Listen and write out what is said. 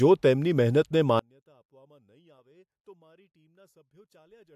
જો તેમની મહેનતને માન્યતા આપવામાં નહીં આવે તો મારી ટીમના સભ્યો ચાલ્યા